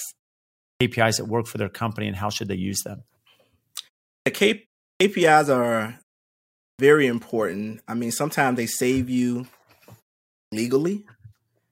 KPIs that work for their company and how should they use them? Yeah, K- KPIs are very important. I mean, sometimes they save you legally.